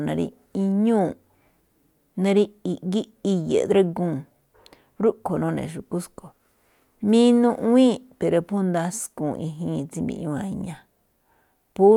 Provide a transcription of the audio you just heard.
ná rí iñúu̱ꞌ, ná rí gíꞌ i̱ye̱e̱ drígúu̱n. Rúꞌkhue̱n nune̱ xu̱kú tsúꞌkhue̱n. Minuꞌwíi̱nꞌ pero phú ndaskuu̱nꞌ i̱jíi̱n ikhii̱n tsí mbiꞌñúú a̱ña, phú